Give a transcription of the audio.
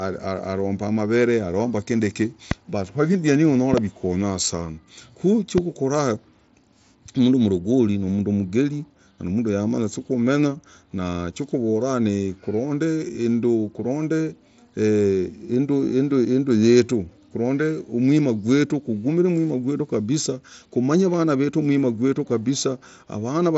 alombah maver alombah gindikii mbaya vinduu hivyo vikonyah sanah kuu chaukukorah mnduu mlagolii ni mnduu mgelii mnduu yamanya kumenyah kukorah eee m eee induuu induuu yetuu kulomb mwimah kwetuu kugumir kwimah kwetuu kabisa umanye vanaaa vetuu gumimah kwetuu kabisa vanaaa